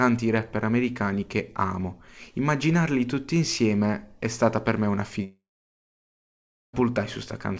tanti rapper americani che amo. Immaginarli tutti insieme è stata per me una figata, catapultai su sta